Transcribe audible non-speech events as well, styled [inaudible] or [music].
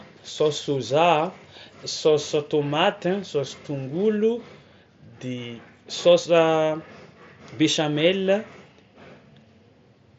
saosy soja, saosy tômaty a, saosy tongolo de saosy [hesitation] [noise] béchamel. [noise]